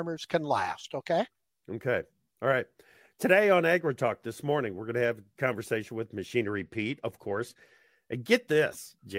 farmers can last. Okay. Okay. All right. Today on AgriTalk this morning, we're going to have a conversation with Machinery Pete, of course. And get this,